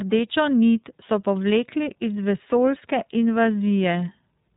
Rdečo nit so povlekli iz vesoljske invazije.